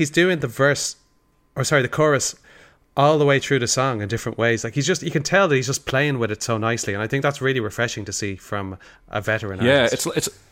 he's doing the verse, or sorry, the chorus all the way through the song in different ways. Like he's just, you can tell that he's just playing with it so nicely. And I think that's really refreshing to see from a veteran yeah, artist. it's,